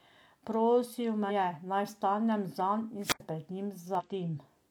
Prosil me je, naj vstanem zanj pred njim zavrtim.